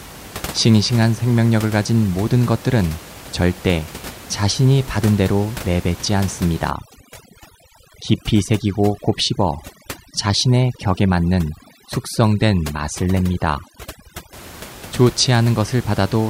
싱싱한 생명력을 가진 모든 것들은 절대 자신이 받은 대로 내뱉지 않습니다. 깊이 새기고 곱씹어 자신의 격에 맞는 숙성된 맛을 냅니다. 좋지 않은 것을 받아도